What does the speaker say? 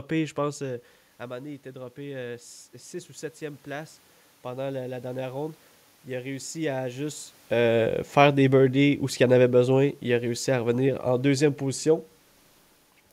droppé, je pense, à un moment il était droppé 6 ou 7e place pendant la, dernière ronde. Il a réussi à juste faire des birdies ou ce qu'il en avait besoin. Il a réussi à revenir en deuxième position.